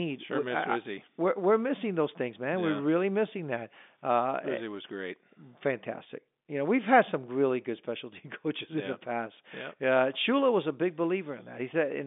need. Sure, Miss Rizzi. We're, we're missing those things, man. Yeah. We're really missing that. Uh, Rizzi was great. Fantastic. You know, we've had some really good specialty coaches yeah. in the past. Yeah. Uh, Shula was a big believer in that. He said, and,